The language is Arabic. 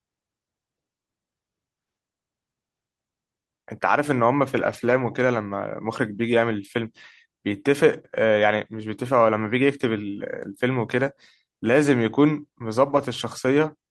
انت عارف ان هما في الافلام وكده لما مخرج بيجي يعمل الفيلم بيتفق آه، يعني مش بيتفق هو لما بيجي يكتب ال- الفيلم وكده لازم يكون مظبط الشخصية